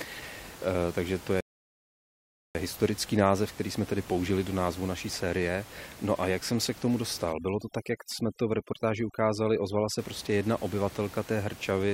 Eh, takže to je historický název, který jsme tedy použili do názvu naší série. No a jak jsem se k tomu dostal? Bylo to tak, jak jsme to v reportáži ukázali, ozvala se prostě jedna obyvatelka té Hrčavy